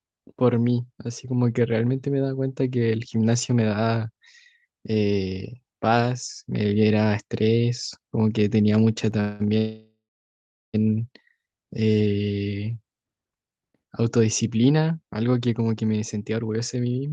por mí, así como que realmente me daba cuenta que el gimnasio me daba eh, paz, me libera estrés, como que tenía mucha también eh, autodisciplina, algo que como que me sentía orgulloso de mí mismo,